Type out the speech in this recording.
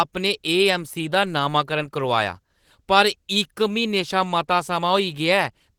अपने ए.ऐम्म.सी. दा नामाकरण करोआया पर इक म्हीने शा मता समां होई गेआ ऐ